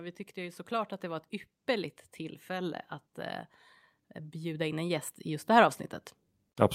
vi tyckte ju såklart att det var ett ypperligt tillfälle att eh, bjuda in en gäst i just det här avsnittet.